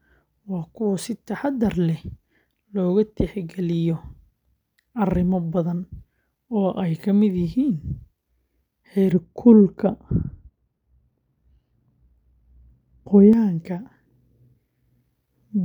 waa kuwo si taxaddar leh loogu tixgeliyo arrimo badan oo ay ka mid yihiin heerkulka, qoyaanka,